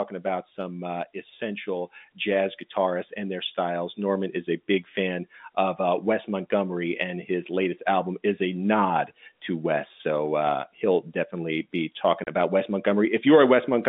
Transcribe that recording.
about some uh, essential jazz guitarists and their styles. Norman is a big fan of uh, Wes Montgomery, and his latest album is a nod to Wes. So uh, he'll definitely be talking about Wes Montgomery. If you're a Wes